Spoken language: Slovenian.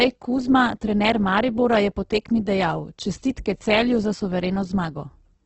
Kuzma, trener Maribora, je po tekmi dejal: "Čestitke Celju za suvereno zmago.